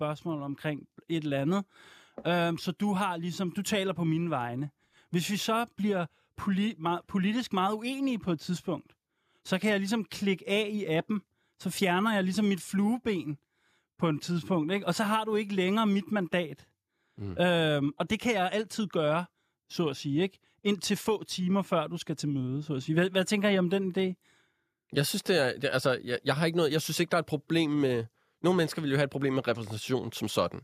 spørgsmål omkring et eller andet. Øh, så du har ligesom, du taler på mine vegne. Hvis vi så bliver poli- meget, politisk meget uenige på et tidspunkt, så kan jeg ligesom klikke af i appen, så fjerner jeg ligesom mit flueben på et tidspunkt, ikke? og så har du ikke længere mit mandat. Mm. Øhm, og det kan jeg altid gøre, så at sige. Ikke? ind til få timer før du skal til møde, så at sige. Hvad, hvad tænker I om den idé? Jeg synes, det er, det, altså, jeg, jeg, har ikke noget, jeg synes ikke, der er et problem med... Nogle mennesker vil jo have et problem med repræsentation som sådan.